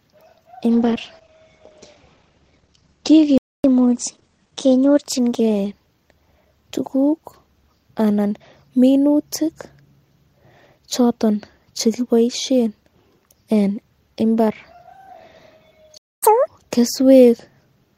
imbar, kikomuch kenyorchinken anan minutik choton chekeboisyen eng imbar cheu keswek,